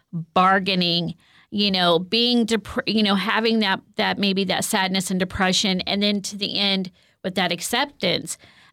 bargaining. You know, being dep- you know, having that that maybe that sadness and depression, and then to the end with that acceptance.